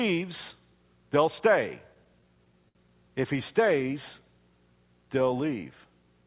leaves, they'll stay. If he stays, they'll leave.